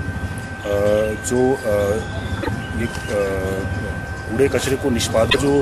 जो ये कूड़े कचरे को निष्पादन जो